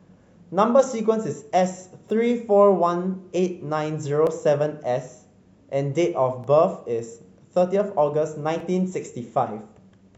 number sequence is S three four one eight nine zero seven S and date of birth is thirtieth August nineteen sixty five